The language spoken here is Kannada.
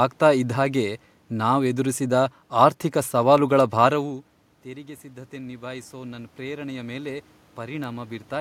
ಆಗ್ತಾ ಇದ್ ಹಾಗೆ, ನಾವ್ ಎದುರಿಸಿದ ಆರ್ಥಿಕ ಸವಾಲುಗಳ ಭಾರವು ತೆರಿಗೆ ಸಿದ್ಧತೆನ್ ನಿಭಾಯಿಸೊ ನನ್ ಪ್ರೇರಣೆಯ ಮೇಲೆ ಪರಿಣಾಮ ಬೀರ್ತಾ